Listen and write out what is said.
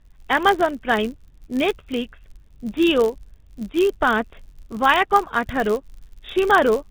Amazon Prime, Netflix, Jio, Zee পাঁচ, Viacom আঠারো, শিমারো,